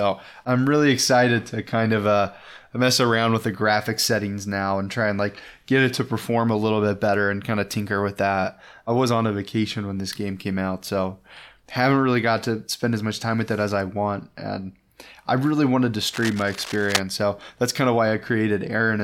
so I'm really excited to kind of uh, mess around with the graphic settings now and try and like get it to perform a little bit better and kind of tinker with that. I was on a vacation when this game came out, so haven't really got to spend as much time with it as I want and. I really wanted to stream my experience, so that's kind of why I created Aaron